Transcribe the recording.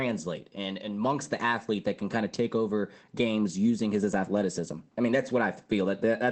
translate and, and Monk's the athlete that can kind of take over games using his, his athleticism. I mean, that's what I feel that, that that's